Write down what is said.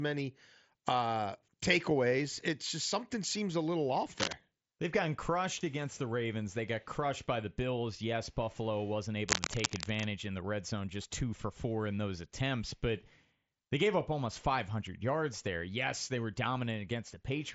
many uh takeaways. It's just something seems a little off there. They've gotten crushed against the Ravens. They got crushed by the Bills. Yes, Buffalo wasn't able to take advantage in the red zone, just two for four in those attempts, but they gave up almost 500 yards there. Yes, they were dominant against the Patriots,